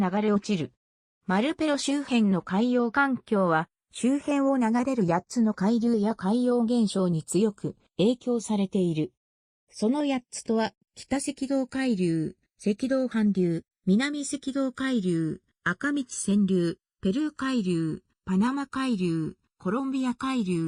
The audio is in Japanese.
流れ落ちる。マルペロ周辺の海洋環境は周辺を流れる8つの海流や海洋現象に強く影響されている。その8つとは、北赤道海流、赤道半流、南赤道海流、赤道川流、ペルー海流、パナマ海流、コロンビア海流、